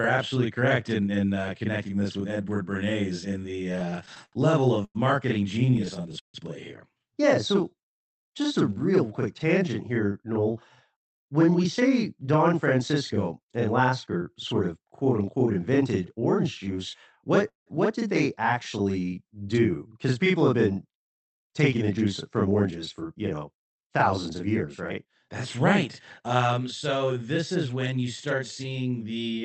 absolutely correct in in uh, connecting this with Edward Bernays in the uh, level of marketing genius on display here. Yeah. So, just a real quick tangent here, Noel. When we say Don Francisco and Lasker sort of quote unquote invented orange juice, what what did they actually do? Because people have been taking the juice from oranges for you know thousands of years, right? That's right. Um, so this is when you start seeing the